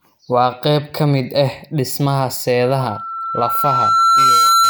Waa qayb ka mid ah dhismaha seedaha, lafaha, iyo unugyada isku xidha.